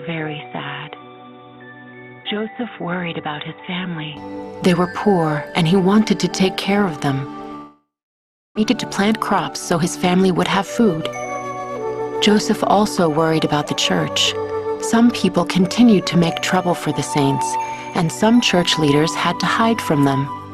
very sad. Joseph worried about his family. They were poor, and he wanted to take care of them. needed to plant crops so his family would have food. Joseph also worried about the church. Some people continued to make trouble for the saints, and some church leaders had to hide from them.